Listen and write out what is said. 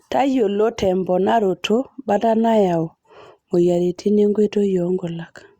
Tayiolo temponaroto bata nayau moyiaritin enkoitoi oonkulak.